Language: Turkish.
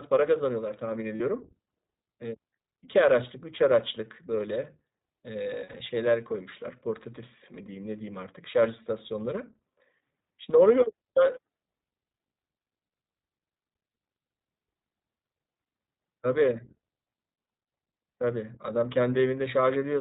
para kazanıyorlar tahmin ediyorum. E, iki araçlık, üç araçlık böyle e, şeyler koymuşlar. Portatif mi diyeyim, ne diyeyim artık şarj istasyonları. Şimdi onu gördüm. ben. Tabii, tabii. Adam kendi evinde şarj ediyor